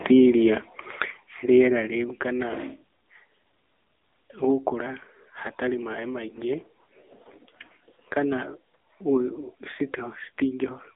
gũĩtiria rĩera rĩu kana gũkũra hatarĩ maĩ maingĩ, kana citingĩkua